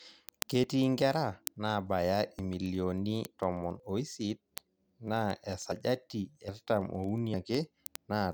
Ketii nkera naabaya imilioni tomom oisit naa esajati eartam ouni ake naata